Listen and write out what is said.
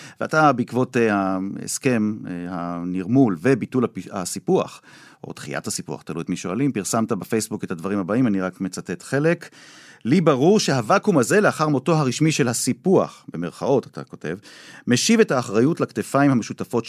ואתה בעקבות אה, ההסכם, הנרמול וביטול הסיפוח, או דחיית הסיפוח, תלוי את מי שואלים, פרסמת בפייסבוק את הדברים הבאים, אני רק מצטט חלק. לי ברור שהוואקום הזה לאחר מותו הרשמי של הסיפוח, במרכאות אתה כותב, משיב את האחריות לכתפיים המשותפות